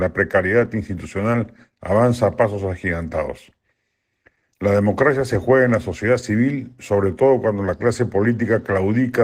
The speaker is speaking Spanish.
la precariedad institucional avanza a pasos agigantados. La democracia se juega en la sociedad civil, sobre todo cuando la clase política claudica